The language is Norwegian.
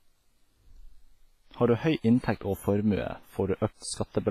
Har du høy inntekt og formue, får du økt